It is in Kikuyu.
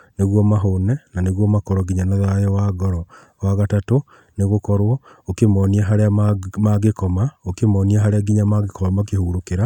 nĩguo mahũne na nĩguo makorwo nginya na thayũ wa ngoro. Wa gatatũ nĩ gũkorwo ũkĩmonia harĩa mangĩkoma, ũkĩmonia harĩa nginya mangĩkorwo makĩhurũkĩra,